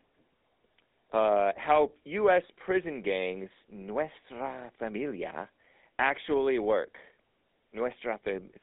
Uh, how U.S. prison gangs, Nuestra Familia, actually work. Nuestra Familia